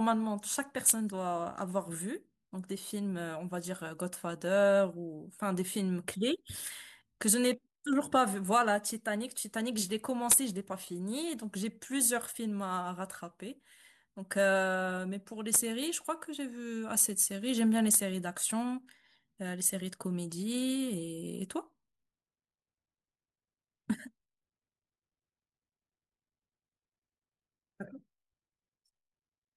normalement, chaque personne doit avoir vu. Donc, des films, euh, on va dire, euh, Godfather ou, enfin, des films clés que je n'ai toujours pas vu. Voilà, Titanic. Titanic, je l'ai commencé, je l'ai pas fini. Donc, j'ai plusieurs films à rattraper. Donc, euh, mais pour les séries, je crois que j'ai vu assez de séries. J'aime bien les séries d'action, euh, les séries de comédie. Et, et toi?